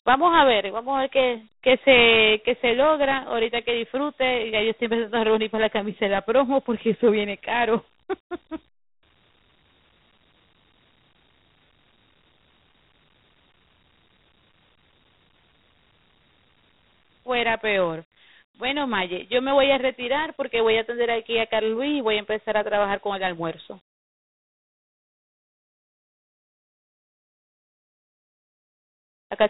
Vamos a ver, vamos a ver qué, qué se, qué se logra, ahorita que disfrute, ya yo estoy empezando a reunir para la camisa de la promo porque eso viene caro, fuera peor. Bueno, Maye, yo me voy a retirar porque voy a atender aquí a Carlos Luis y voy a empezar a trabajar con el almuerzo. A